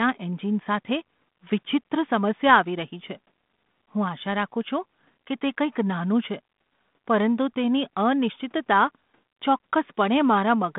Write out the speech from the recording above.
Engine સાથે વિચિત્ર સમસ્યા આવી રહી છે. હું આશા રાખું છું કે તે કંઈક નાનું છે, પરંતુ તેની અનિશ્ચિતતા ચોક્કસપણે મારા